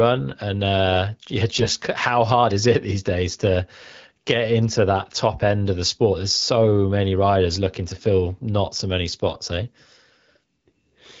run, and uh, yeah, just how hard is it these days to get into that top end of the sport? There's so many riders looking to fill not so many spots, eh?